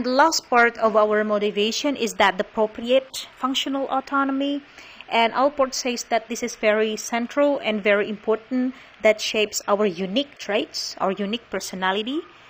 the last part of our motivation is that the propriate functional autonomy. And Allport says that this is very central and very important that shapes our unique traits, our unique personality.